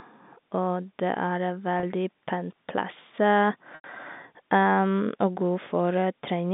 Og det er veldig pen plass, og god for trening.